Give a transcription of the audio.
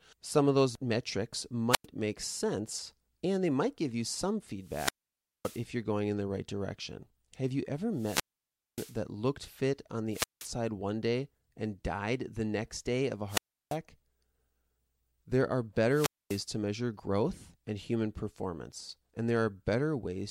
Some of those metrics might make sense and they might give you some feedback if you're going in the right direction. Have you ever that looked fit on the outside one day and died the next day of a attack? There are better to measure growth and human performance, and there are better ways